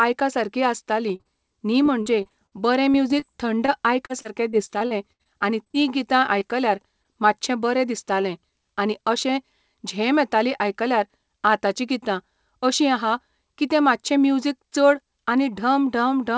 आयका सारकी आसताली न्ही म्हणजे बरें म्यूजिक थंड आयका सारके दिसताले आनी ती गीतां आयकल्यार मातशें बरें दिसताले आनी अशें झेम येताली आयकल्यार आताची गीतां अशीं आहा कितें मातशें म्यूजिक चड आनी ढम ढम